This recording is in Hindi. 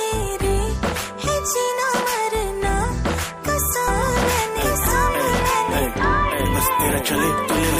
बस तेरा चले तो ले ले